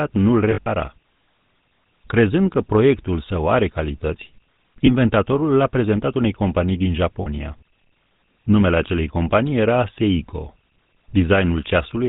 nu-l repara. Crezând că proiectul său are calități, inventatorul l-a prezentat unei companii din Japonia. Numele acelei companii era Seiko – Designul ceasului